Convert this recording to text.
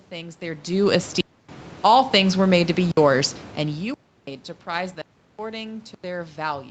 things their due esteem. All things were made to be yours, and you made to prize them according to their value.